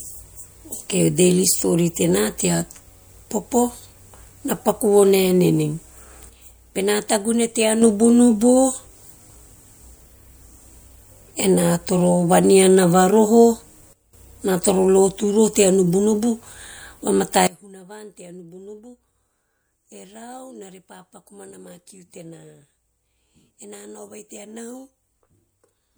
Okay a daily story tena tea popo na paku vo naenei, bena tagune tea nubunubu ena toro vaneava roho, ena toro lotu roho tea nubunubu, vamate e hunuvan tea nubunubu erau ena repa paku mana ma kiu tena, ena nao vai tea nahu,